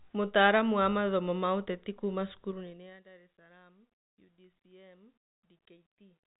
Mutaaramu wa mathomo ma Uteti kuuma cukurû nene ya Dar es salaam(UDSM),Dkt.